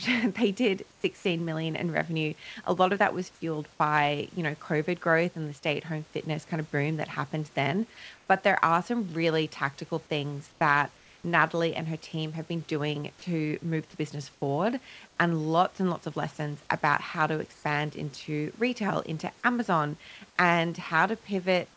they did 16 million in revenue. A lot of that was fueled by, you know, COVID growth and the stay-at-home fitness kind of boom that happened then. But there are some really tactical things that Natalie and her team have been doing to move the business forward, and lots and lots of lessons about how to expand into retail, into Amazon, and how to pivot